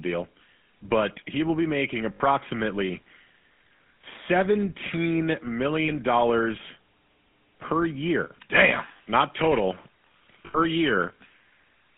deal, but he will be making approximately $17 million per year. Damn. Not total, per year